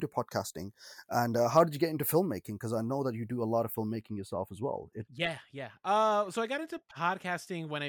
podcasting and uh, how did you get into filmmaking? Because I know that you do a lot of filmmaking yourself as well. It- yeah, yeah. Uh, so I got into podcasting when